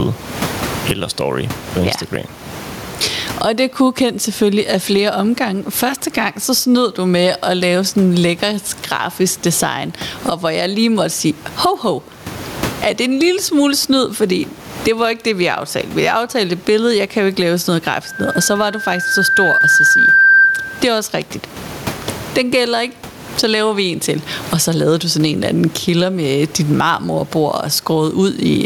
eller story på Instagram. Ja. Og det kunne kendt selvfølgelig af flere omgange. Første gang, så snød du med at lave sådan en lækker grafisk design, og hvor jeg lige måtte sige, ho ho, er det en lille smule snyd, fordi det var ikke det, vi aftalte. Vi aftalte et billede, jeg kan jo ikke lave sådan noget grafisk noget. Og så var du faktisk så stor og så sige, det er også rigtigt. Den gælder ikke, så laver vi en til. Og så lavede du sådan en eller anden kilder med dit marmorbord og skåret ud i,